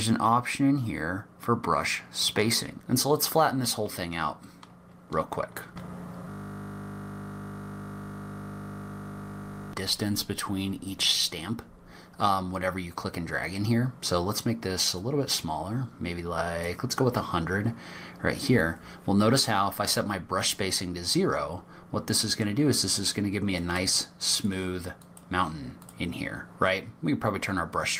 an option in here for brush spacing. And so let's flatten this whole thing out real quick. distance between each stamp, um, whatever you click and drag in here. So let's make this a little bit smaller, maybe like, let's go with 100 right here. Well, notice how if I set my brush spacing to zero, what this is gonna do is this is gonna give me a nice smooth mountain in here, right? We could probably turn our brush